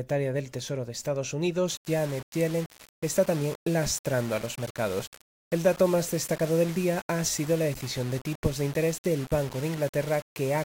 secretaria del Tesoro de Estados Unidos, Janet Yellen, está también lastrando a los mercados. El dato más destacado del día ha sido la decisión de tipos de interés del Banco de Inglaterra que ha